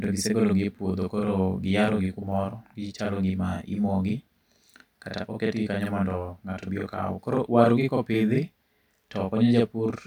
gisegolo gi e puodho. Koro giyaro gi kamoro, gichalo gima imoyo gi, kata oketgi kanyo mondo ngáto obi okaw. Koro waru gi kopidhi, to konyo japur